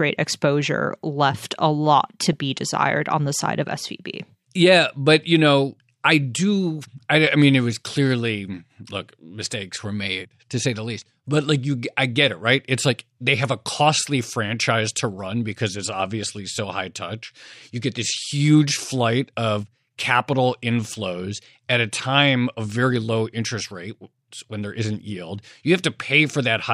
rate exposure left a lot to be desired on the side of SVB. Yeah, but you know, I do. I, I, mean, it was clearly look mistakes were made to say the least. But like you, I get it, right? It's like they have a costly franchise to run because it's obviously so high touch. You get this huge flight of capital inflows at a time of very low interest rate when there isn't yield. You have to pay for that high